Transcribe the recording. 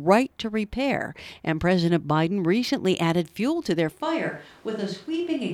Right to Repair, and President Biden recently added fuel to their fire with a sweeping